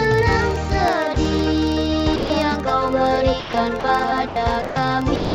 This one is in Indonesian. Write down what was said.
senang sedih yang kau berikan pada kami